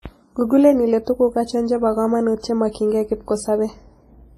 Googulen ile tuguk achon che po kamanut che makyigei kipkosobei